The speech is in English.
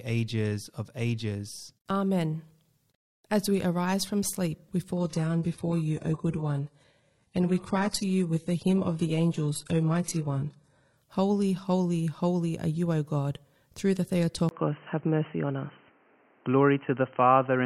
ages of ages. Amen. As we arise from sleep, we fall down before you, O Good One, and we cry to you with the hymn of the angels, O Mighty One. Holy, holy, holy are you, O God. Through the Theotokos, have mercy on us. Glory to the Father